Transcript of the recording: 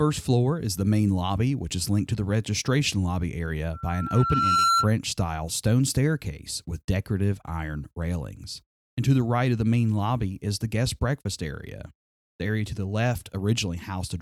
first floor is the main lobby, which is linked to the registration lobby area by an open ended French style stone staircase with decorative iron railings. And to the right of the main lobby is the guest breakfast area. The area to the left originally housed a